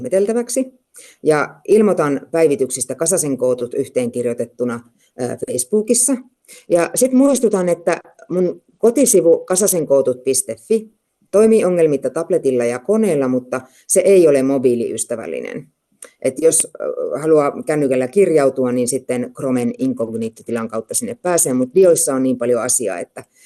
ihmeteltäväksi. Ja ilmoitan päivityksistä Kasasen kootut yhteenkirjoitettuna Facebookissa. Ja sitten muistutan, että mun kotisivu kasasenkootut.fi toimii ongelmitta tabletilla ja koneella, mutta se ei ole mobiiliystävällinen. Et jos haluaa kännykällä kirjautua, niin sitten Chromen inkognittotilan kautta sinne pääsee, mutta dioissa on niin paljon asiaa, että